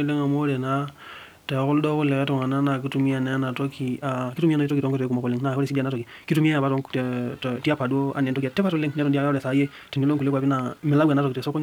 oleng amuu ore naa kunda kulikai tungana naa ketumia naa enatoki too inkoitoi kumok oleng, naa ore sii ninye enatoki keitumiyai apa too nkoitoi, tiapa duo enaa entoki etipat oleng, neton dei aa ore sai tenilo inkule kwapi naa milau enatoki te soko